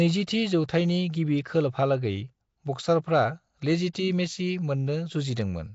नैजिथि जौथायनि गिबि खोलोबहालागै, बक्सारफ्रा लेजितिमेसि मोननो जुजिदोंमोन।